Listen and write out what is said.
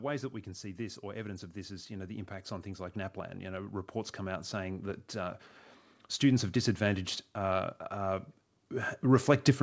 ways that we can see this or evidence of this is you know the impacts on things like NAPLAN. You know reports come out saying that uh, students of disadvantaged uh, uh reflect different